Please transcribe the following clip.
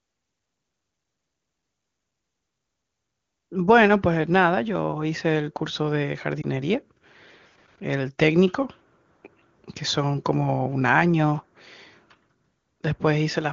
Bueno, pues nada, yo hice el curso de jardinería, el técnico, que son como un año. Después hice las